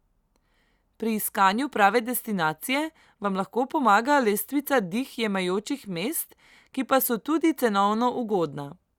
Pri iskanju prave destinacije vam lahko pomaga lestvica dih jemajočih mest, ki pa so tudi cenovno ugodna.